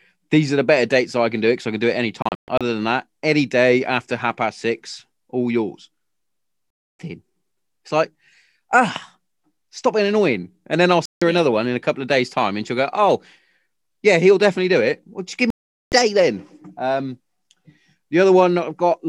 These are the better dates I can do it because I can do it any time. Other than that, any day after half past six, all yours. Nothing. It's like, ah, stop being annoying. And then I'll her another one in a couple of days' time, and she'll go, oh, yeah, he'll definitely do it. Well, just give date then. Um, the other one I've got